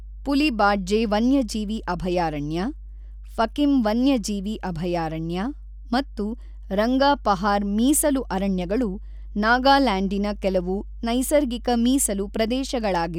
ಪುಲಿ ಬಾಡ್ಜೆ ವನ್ಯಜೀವಿ ಅಭಯಾರಣ್ಯ, ಫಕಿಮ್ ವನ್ಯಜೀವಿ ಅಭಯಾರಣ್ಯ ಮತ್ತು ರಂಗಾಪಹಾರ್ ಮೀಸಲು ಅರಣ್ಯಗಳು ನಾಗಾಲ್ಯಾಂಡಿನ ಕೆಲವು ನೈಸರ್ಗಿಕ ಮೀಸಲು ಪ್ರದೇಶಗಳಾಗಿವೆ.